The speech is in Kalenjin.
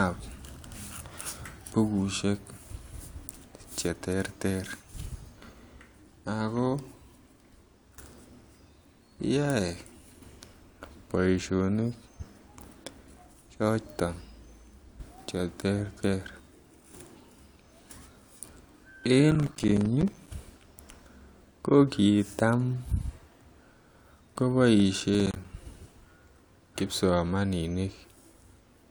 bukushek che terter ako yoe boisioni choton che terter en Keny ii ko kitam keboishen kipsomaninik